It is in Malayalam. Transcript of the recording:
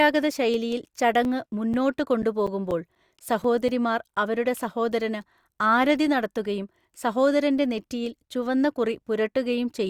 ശൈലിയിൽ ചടങ്ങ് മുന്നോട്ട് കൊണ്ടുപോകുമ്പോൾ, സഹോദരിമാർ അവരുടെ സഹോദരന് ആരതി നടത്തുകയും സഹോദരന്റെ നെറ്റിയിൽ ചുവന്ന കുറി പുരട്ടുകയും